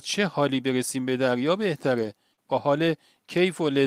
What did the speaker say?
چه حالی برسیم به دریا بهتره با حال کیف و